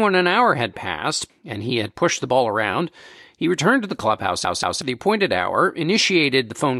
when an hour had passed and he had pushed the ball around, he returned to the clubhouse the appointed hour, initiated the phone